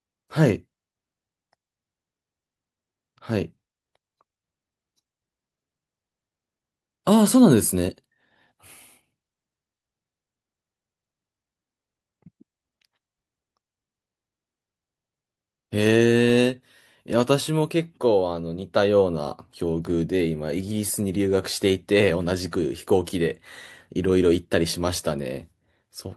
はい。はい。ああ、そうなんですね。へえ。いや、私も結構、あの、似たような境遇で、今、イギリスに留学していて、同じく飛行機で、いろいろ行ったりしましたね。そう。